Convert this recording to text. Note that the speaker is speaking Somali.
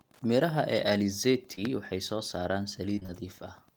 Midhaha ee alizeti waxay soo saaraan saliid nadiif ah.